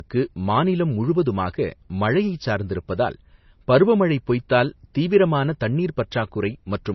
மாநிலம் முழுவதுமாக மழையைச் சார்ந்திருப்பதால், பருவமழை பொய்த்தால் தீவிரமான தண்ணீர் பற்றாக்குறை மற்றும்